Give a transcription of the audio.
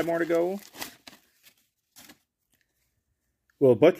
more to go. Will Butcher.